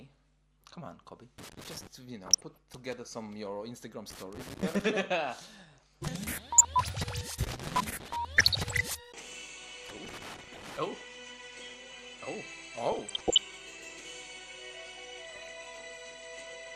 Come on, Kobi. You just, you know, put together some your Instagram stories and you have a clip. Oh. oh. Oh. Oh.